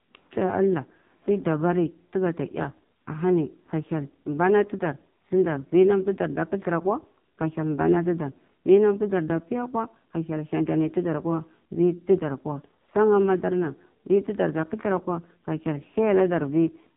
allah sai dabari taga ta ga ta eh ahani ka hyel bana tidar wir nam ti dar da kamar akwa ka hyel mbana tidar vi nam tidar da piya akwa ka hyel hantani tidar akwa vi dar akwa shanga madarna vi ti dar da kathar akwa ka hyel kiya nadar vi